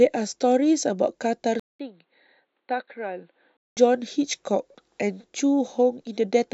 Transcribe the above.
There Are stories about Kartar Singh Thakral John Hitchcock and Zhu Hong in The